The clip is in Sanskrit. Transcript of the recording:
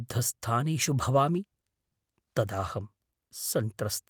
बद्धस्थानेषु भवामि तदाहं सन्त्रस्तः